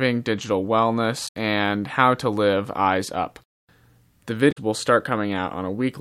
digital wellness, and how to live eyes up. The videos will start coming out on a weekly